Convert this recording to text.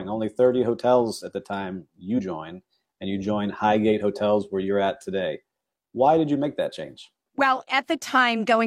only 30 hotels at the time you join and you join highgate hotels where you're at today why did you make that change well at the time going